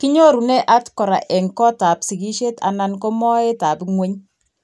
Kinyorune atkan kora eng' kotab sigishet anan ko moetab ng'weny.